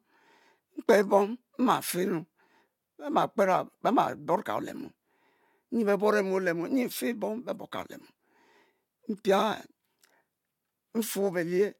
mkpe bom nma'fe nu be ma kpera be mabou ka olemo, nyi be bonemi oleme nyi n'fe bom be-kou-ka olemo, pia, n'fu belie